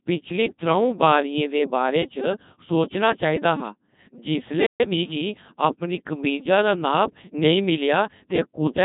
पिछली त्र'ऊं बारियें दे बारे च सोचना चाहिदा हा जिसलै मिगी अपनी कमीजा दा नाप नेईं मिलेआ ते कुतै